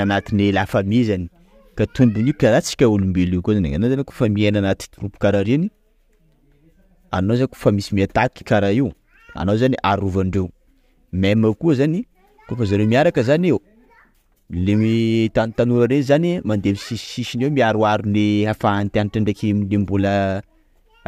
anatiny la famille zany, ka todin'io karah antsika olombelona io koa zany, anao zany koafa miaina anaty troupe karah reny, anao zany koafa misy mi attaque karaha io anao zany arovandreo, meme koa zany koafa zareo miaraka zany io le tanitanora reny zany mandeha aminy sisisisiny eo miaroaro le efa antiantitra ndraiky le mbola